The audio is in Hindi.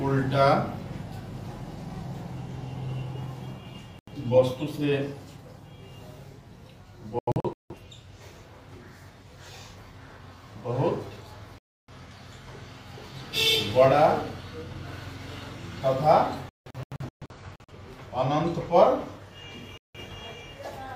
उल्टा वस्तु से बहुत बहुत बड़ा तथा अनंत पर